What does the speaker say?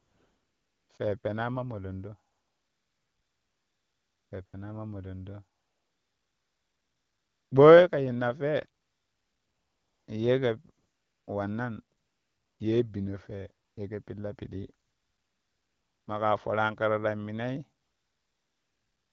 fwe pena mamodondo fwe pena mamolondo ɓooi kɛ yinna fwe ye kɛ wannan yee bino fwe ye kɛ pilla pili maƙa foran ƙira ta minai